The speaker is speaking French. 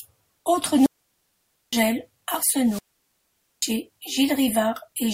Autres Angèle Arsenault, Piché, Gilles Rivard,